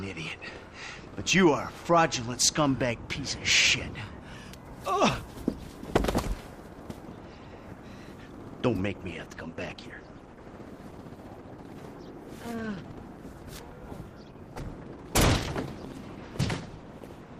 idiot, but you are a fraudulent scumbag piece of shit. Ugh. Don't make me have to come back here.